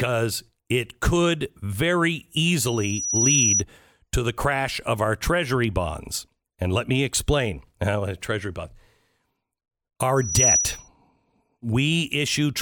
Because it could very easily lead to the crash of our treasury bonds. And let me explain. how a treasury bond. Our debt. We issue